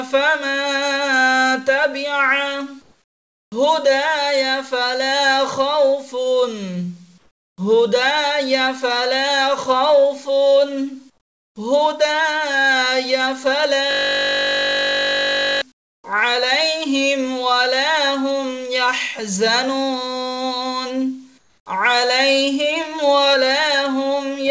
فما تبع هداي فلا خوف هداي فلا خوف هداي فلا عليهم ولا هم يحزنون عليهم ولا هم